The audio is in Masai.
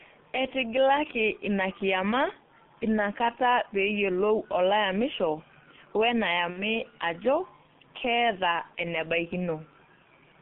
Etigilaki ina kiyama inakata pee eyiolou olayamisho wenayami ajo keeta enebaikino.